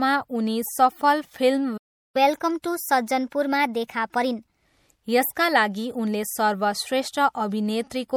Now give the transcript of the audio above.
उनी सफल film welcome to सज्जनपुरमा देखा परिन्, यसका लागि उनले सर्वश्रेष्ठ अभिनेत्रीको